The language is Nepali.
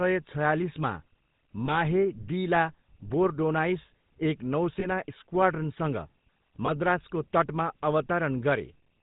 सय छयालिसमा, माहे डी ला बोरडोनाइस एक नौसेना स्क्वाड्रनसँग मद्रासको तटमा अवतरण गरे